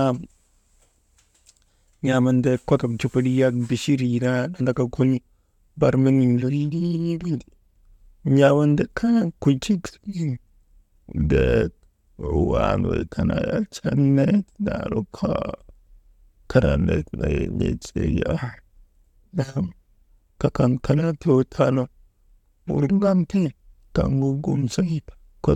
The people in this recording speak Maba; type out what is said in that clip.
n̰am n̰aaman deek kodok jokolii yak bichirii naa andaka gun bar menii nun lolii windi, n̰aman kanan kujik siŋin ndek wan wey kanaa yak sak nenen sanu kaa kokon karaa tiyoo taanu, wirŋan ndek kaŋu gumsay